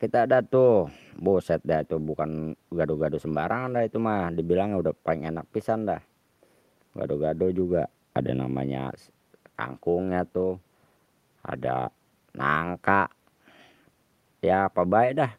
kita dah tu buset deh tu bukan gado gado sembarangan dah itu mah dibilangnya paling enak pisan dah, gado gado juga ada namanya kangkungnya tu ada nangka ya apa bae dah